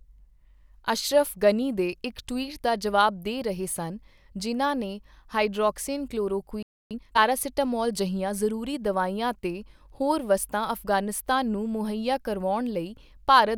ਅਸ਼ਰਫ਼ ਗ਼ਨੀ ਦੇ ਇੱਕ ਟਵੀਟ ਦਾ ਜਵਾਬ ਦੇ ਰਹੇ ਸਨ, ਜਿਨ੍ਹਾਂ ਨੇ ਹਾਈਡ੍ਰੋਕਸੀਕਲੋਰੋਕੁਈਨ, ਪੈਰਾਸੀਟਾਮੋਲ ਜਿਹੀਆਂ ਜ਼ਰੂਰੀ ਦਵਾਈਆਂ ਤੇ ਹੋਰ ਵਸਤਾਂ ਅਫ਼ਗ਼ਾਨਿਸਤਾਨ ਨੂੰ ਮੁਹੱਈਆ ਕਰਵਾਉਣ ਲਈ ਭਾਰਤ